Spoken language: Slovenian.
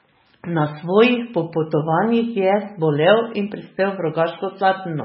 Na svojih popotovanjih je zbolel in prispel v Rogaško Slatino.